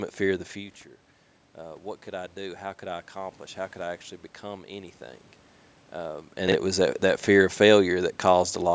fear of the future. Uh, what could I do? How could I accomplish? How could I actually become anything? Um, and it was that, that fear of failure that caused a lot